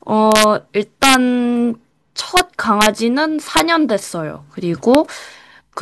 어, 일단 첫 강아지는 4년 됐어요. 그리고